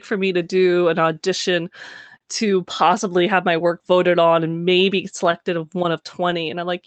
for me to do an audition to possibly have my work voted on and maybe selected of one of 20 and I'm like,